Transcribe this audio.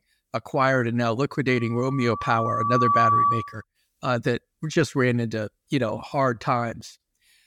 acquired and now liquidating Romeo Power, another battery maker uh, that just ran into you know hard times